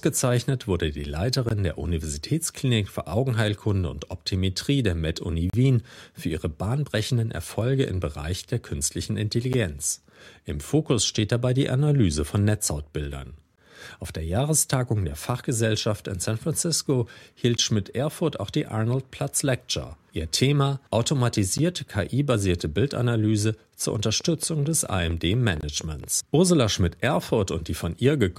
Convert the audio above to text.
Ausgezeichnet wurde die Leiterin der Universitätsklinik für Augenheilkunde und Optimetrie der MedUni Wien für ihre bahnbrechenden Erfolge im Bereich der künstlichen Intelligenz. Im Fokus steht dabei die Analyse von Netzhautbildern. Auf der Jahrestagung der Fachgesellschaft in San Francisco hielt Schmidt Erfurt auch die Arnold Platz Lecture Ihr Thema automatisierte KI-basierte Bildanalyse zur Unterstützung des AMD-Managements. Ursula Schmidt-Erfurt und die von ihr